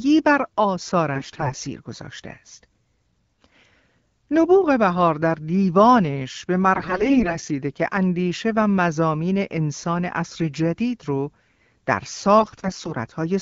بر آثارش تأثیر گذاشته است. نبوغ بهار در دیوانش به مرحله ای رسیده که اندیشه و مزامین انسان عصر جدید رو در ساخت و صورتهای